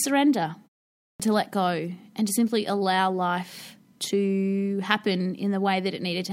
surrender to let go and to simply allow life to happen in the way that it needed to